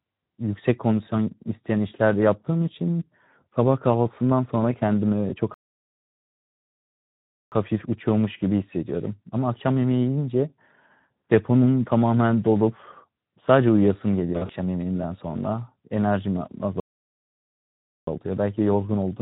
yüksek kondisyon isteyen işler yaptığım için sabah kahvaltısından sonra kendimi çok hafif uçuyormuş gibi hissediyorum. Ama akşam yemeği yiyince Deponun tamamen dolup sadece uyuyasım geliyor akşam yemeğinden sonra. Enerjimi azaltıyor. Belki yorgun olduğum